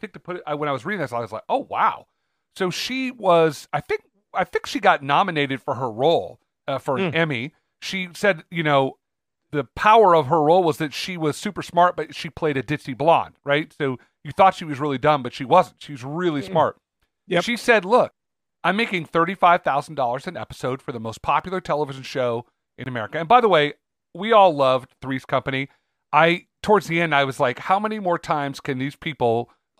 think to put it, I, when I was reading this, I was like, oh wow. So she was, I think, I think she got nominated for her role uh, for an mm. Emmy. She said, you know, the power of her role was that she was super smart, but she played a ditzy blonde, right? So you thought she was really dumb, but she wasn't. She was really mm. smart. Yep. She said, look, I'm making $35,000 an episode for the most popular television show in America. And by the way, we all loved Three's Company. I towards the end, I was like, how many more times can these people